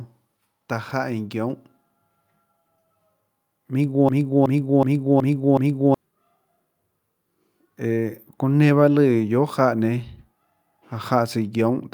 taã jáhã eínã guionhâ minhà guanâ